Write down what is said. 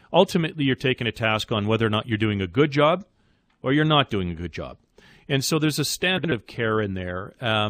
ultimately, you're taking a task on whether or not you're doing a good job, or you're not doing a good job, and so there's a standard of care in there. Um,